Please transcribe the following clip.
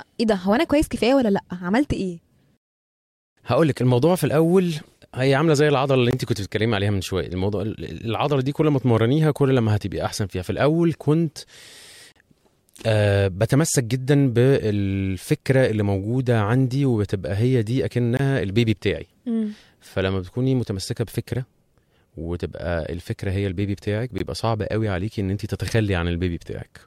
ايه ده هو انا كويس كفايه ولا لا عملت ايه هقول لك الموضوع في الاول هي عامله زي العضله اللي انت كنت بتتكلمي عليها من شويه الموضوع العضله دي كل ما تمرنيها كل لما هتبقي احسن فيها في الاول كنت أه بتمسك جدا بالفكره اللي موجوده عندي وبتبقى هي دي اكنها البيبي بتاعي فلما بتكوني متمسكه بفكره وتبقى الفكره هي البيبي بتاعك بيبقى صعب قوي عليكي ان انت تتخلي عن البيبي بتاعك